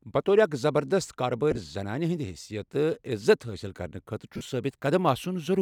بطور أکِس زَبردَست کارٕبٲرۍ زنانہِ ہِنٛدِ حیثِیتہٕ عزت حٲصِل کرنہٕ خٲطرٕ چُھ ثٲبِت قدم آسُن